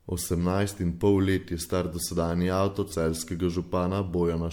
Osemnajst in pol let je star dosedanji avto celjskega župana Bojana